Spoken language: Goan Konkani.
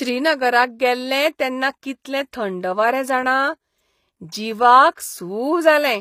श्रीनगराक गेल्ले तेन्ना कितले थंड वारे जाणा, जीवाक सू जालें.